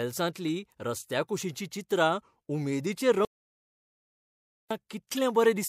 ब्रसॅल्सांतलीं रस्त्याकुशीचीं चित्रां उमेदीचे रंग कितलें बरें दिसता